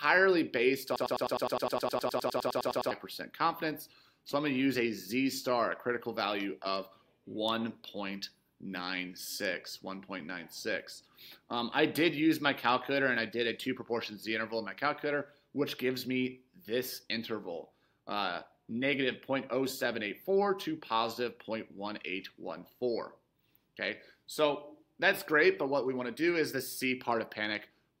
entirely based on 95% confidence. So I'm going to use a z star, a critical value of 1.96, 1.96. Um, I did use my calculator and I did a two proportion z interval in my calculator which gives me this interval, uh, negative 0.0784 to positive 0.1814. Okay, so that's great, but what we want to do is the C part of panic,